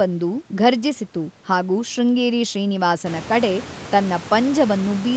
ಬಂದು, ಘರ್ಜಿಸಿತು ಹಾಗೂ ಶೃಂಗೇರಿ ಶ್ರೀನಿವಾಸನ ಕಡೆ ತನ್ನ ಪಂಜವನ್ನು